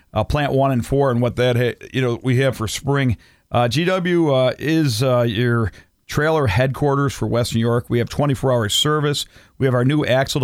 uh, Plant One and Four, and what that ha- you know we have for spring. Uh, GW uh, is uh, your trailer headquarters for Western New York. We have 24 hour service. We have our new axle